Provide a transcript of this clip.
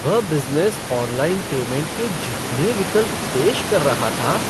वह business online payment के जितने विकल्प पेश कर रहा था